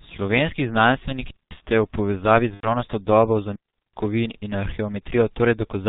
Slovenski znanstveniki ste v povezavi z bronasto dobo z kovin in arheometrijo torej dokazali